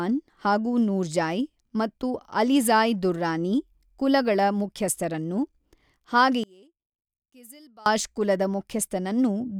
ಖಾನ್ ಹಾಗೂ ನೂರ್ಜ಼ಾಯ್ ಮತ್ತು ಅಲಿಜ಼ಾಯ್ ದುರ್ರಾನಿ ಕುಲಗಳ ಮುಖ್ಯಸ್ಥರನ್ನು, ಹಾಗೆಯೇ ಕಿಝಿಲ್ಬಾಶ್ ಕುಲದ ಮುಖ್ಯಸ್ಥನನ್ನೂ